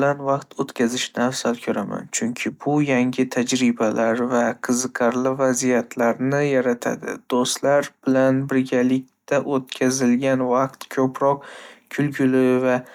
bilan vaqt o'tkazishni afzal ko'raman, chunki bu yangi tajribalar va qiziqarli vaziyatlarni yaratadi. Do'stlar bilan birgalikda o'tkazilgan vaqt ko'proq kulgili va